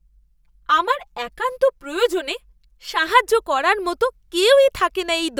আমার একান্ত প্রয়োজনে সাহায্য করার মতো কেউই থাকে না এই